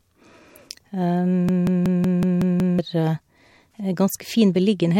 har ganske fin beliggenhet.